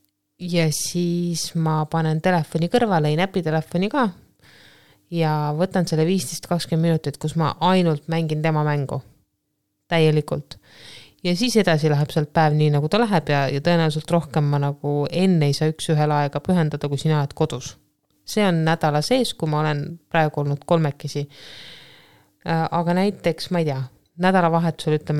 ja siis ma panen telefoni kõrvale, ei näpi telefoni ka. ja võtan selle viisteist, kakskümmend minutit, kus ma ainult mängin tema mängu. täielikult ja siis edasi läheb sealt päev nii, nagu ta läheb ja, ja tõenäoliselt rohkem ma nagu enne ei saa üks-ühele aega pühendada, kui sina oled kodus. see on nädala sees, kui ma olen praegu olnud kolmekesi. Äh, aga näiteks, ma ei tea, nädalavahetusel ütleme,